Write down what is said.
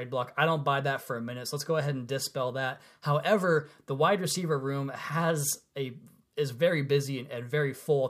block. I don't buy that for a minute. So let's go ahead and dispel that. However, the wide receiver room has a is very busy and, and, very full at